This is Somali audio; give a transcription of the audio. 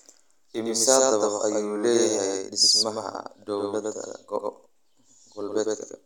Immisa dabaq ayuu leeyahay dhismaha dawlad-goboleedka?